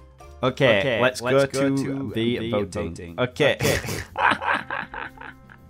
Okay, let's go to the voting. Okay.